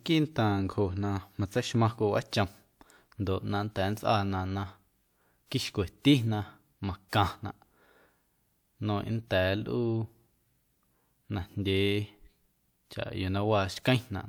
Naquiiꞌntaaⁿ ncjo na matseixmaⁿ cwii wꞌaachom ndoꞌ na nnda̱a̱ nntsꞌaanaꞌ na quixcwetina macaⁿnaꞌ nmeiⁿꞌ nnda̱a̱ nlꞌuu najndyee chaꞌ yuu na waa xqueⁿnaꞌ